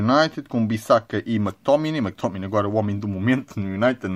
United com Bissaka e McTominay. McTominay agora o homem do momento no United,